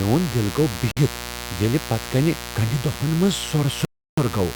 میون دِل گو بِہِتھ ییلہِ پتہٕ كٕنہِ كننڈِ دوفن منز سۄر سۄر گۄ ۔